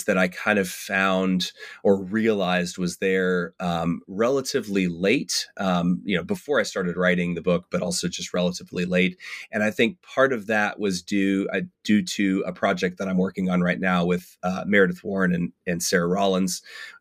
that I kind of found or realized was there um, relatively late, um, you know, before I started writing the book, but also just relatively late. And I think part of that was due uh, due to a project that I'm working on right now with uh, Meredith Warren and, and Sarah Rollens.